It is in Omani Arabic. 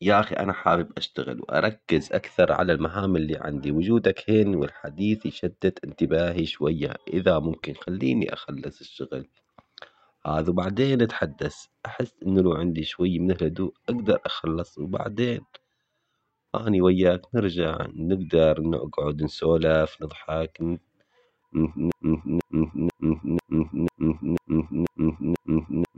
يا اخي انا حابب اشتغل واركز اكثر على المهام اللي عندي وجودك هين والحديث يشتت انتباهي شوية اذا ممكن خليني اخلص الشغل. هذا وبعدين اتحدث احس انه لو عندي شوي من الهدوء اقدر اخلص وبعدين اني وياك نرجع نقدر نقعد نسولف نضحك